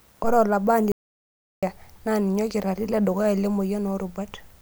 Ore olabaani na ninye olkitarri ledukuya lemoyian oorubat.